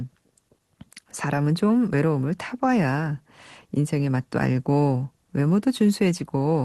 사람은 좀 외로움을 타봐야 인생의 맛도 알고 외모도 준수해지고